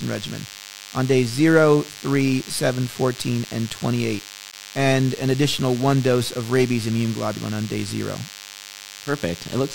regimen on days 0, 3, 7, 14, and 28, and an additional one dose of rabies immune globulin on day 0. Perfect. It looks